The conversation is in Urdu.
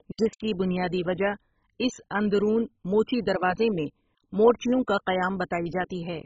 جس کی بنیادی وجہ اس اندرون موچی دروازے میں ٴمورچیوںٴ کا قیام بتائی جاتی ہے ۔